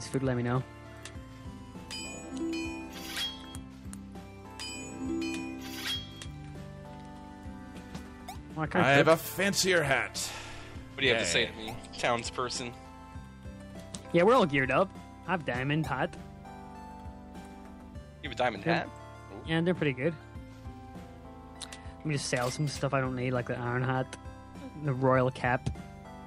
food, let me know. Well, I, I have a fancier hat. What do you Yay. have to say to me, townsperson? Yeah, we're all geared up. I have diamond hat. You have a diamond yeah. hat? Yeah, they're pretty good. Let me just sell some stuff I don't need, like the iron hat, the royal cap. I